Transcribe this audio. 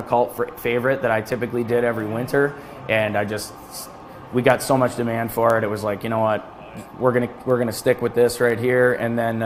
a cult favorite that I typically did every winter, and I just we got so much demand for it. It was like, you know what, we're gonna we're gonna stick with this right here, and then